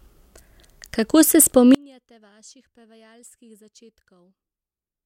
Kako se spominjate vaših prevajalskih začetkov?